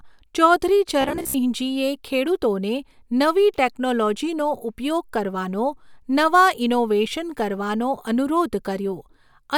ચૌધરી ચરણસિંહજીએ ખેડૂતોને નવી ટેક્નોલોજીનો ઉપયોગ કરવાનો, નવા ઇનોવેશન કરવાનો અનુરોધ કર્યો,